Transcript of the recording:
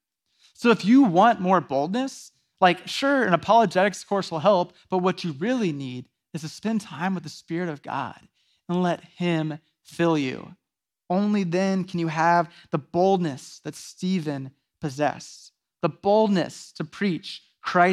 So if you want more boldness, like sure, an apologetics course will help, but what you really need is to spend time with the Spirit of God and let Him fill you. Only then can you have the boldness that Stephen possessed the boldness to preach Christ